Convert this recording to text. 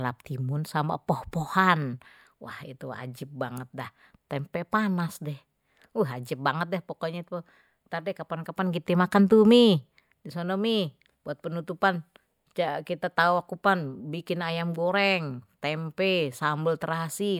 timun sama pohpohan, wah itu ajib banget dah tempe panas deh ajib banget deh pokoknya tuh ntar deh kapan-kapan gitu makan mi disono buat penutupan kita tawakufan bikin ayam goreng tempe sambel terasi